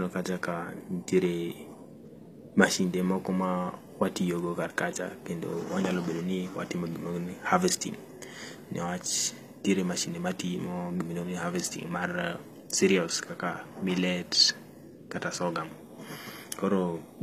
kacha ka nitiere mashinde moko ma watiyogo kar kacha kendo wanyalo bedo ni watimo gimoro ni [c]harvesting. Niwach nitiere mashinde matimo gima iluongo ni harvesting mar cereals kaka millet kata sorghum. Koro